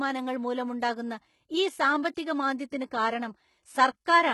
തീരുമാനങ്ങൾ മൂലമുണ്ടായ ഈ സാമ്പത്തിക മാന്ദ്യത്തിനു കാരണം സർക്കാരാണ്.